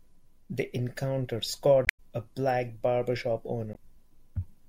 They encountered Scott a Black barbershop owner.